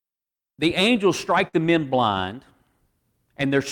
The angels strike the men blind, and they're